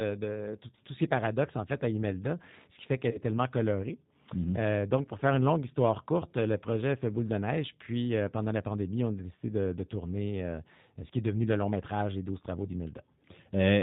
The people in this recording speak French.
de, tous ces paradoxes, en fait, à Imelda, ce qui fait qu'elle tellement colorée. Mhm. Euh, donc, pour faire une longue histoire courte, le projet fait boule de neige. Puis, pendant la pandémie, on a décidé de, tourner ce qui est devenu le long métrage Les 12 travaux d'Imelda. Euh,